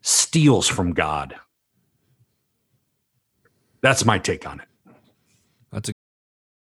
steals from God. That's my take on it. That's a